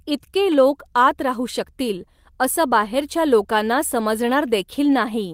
इतके लोक आत राहू शकतील असं बाहेरच्या लोकांना समजणार देखील नाही.